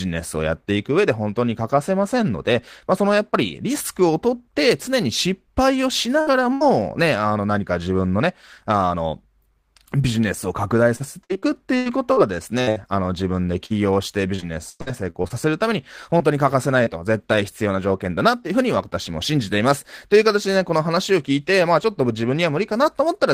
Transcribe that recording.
ジネスをやっていく上で本当に欠かせませんのので、まあ、そのやっぱりリスクを取って常に失敗をしながらも、ね、あの何か自分のね、あの、ビジネスを拡大させていくっていうことがですね、あの自分で起業してビジネスをね、成功させるために本当に欠かせないと絶対必要な条件だなっていうふうに私も信じています。という形でね、この話を聞いて、まあちょっと自分には無理かなと思ったら